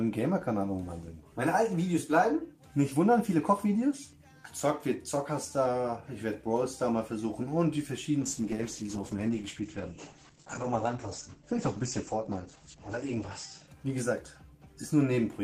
einem Gamer-Kanal umwandeln. Meine alten Videos bleiben. Nicht wundern, viele Kochvideos gezockt wird Zockerstar, ich werde Brawl Star mal versuchen und die verschiedensten Games, die so auf dem Handy gespielt werden. Einfach mal rantasten. Vielleicht auch ein bisschen Fortnite oder irgendwas. Wie gesagt, ist nur ein Nebenprojekt